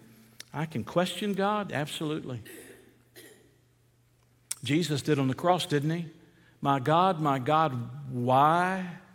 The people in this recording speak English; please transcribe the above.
I can question God? Absolutely. Jesus did on the cross, didn't he? My God, my God, why